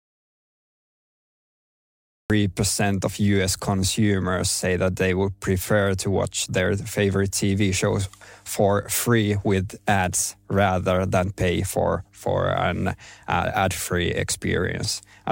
73% of US consumers say that they would prefer to watch their favorite TV shows for free with ads rather than pay for, for an uh, ad free experience. I